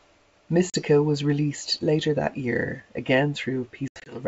Mystica was released later that year, again through Peaceville